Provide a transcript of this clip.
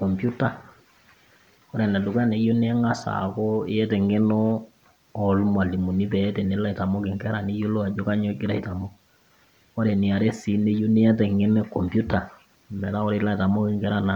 computer. Ore ene dukuya naa keyieu ning'as akuu iyata eng'eno olmualimuni pee tenelo ataimok inkera neyiolo ajo kainyoo egira aitamok. Ore eniare sii nayieu niyata eng'eno ee computer meeta ore ilo aitamok inkera